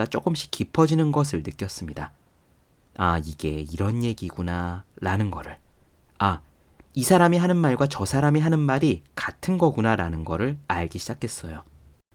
조금씩 깊어지는 것을 느꼈습니다. 아, 이게 이런 얘기구나, 라는 거를. 아, 이 사람이 하는 말과 저 사람이 하는 말이 같은 거구나, 라는 거를 알기 시작했어요.